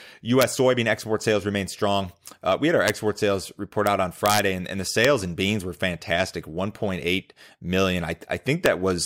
U.S. soybean export sales remain strong. Uh, we had our export sales report out on Friday, and, and the sales in beans were fantastic, 1.8 million. I, I think that was